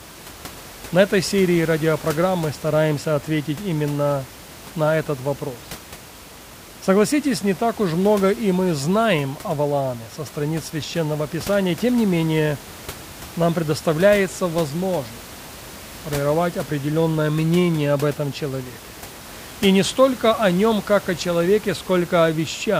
На этой серии радиопрограммы стараемся ответить именно на этот вопрос. Согласитесь, не так уж много и мы знаем о Валааме со страниц Священного Писания, тем не менее, нам предоставляется возможность сформировать определенное мнение об этом человеке и не столько о нем, как о человеке, сколько о вещах,